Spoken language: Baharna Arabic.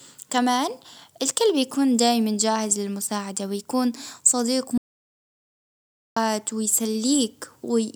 كمان الكلب بيكون دايما جاهز للمساعدة، ويكون صديق الأوقات ويسليك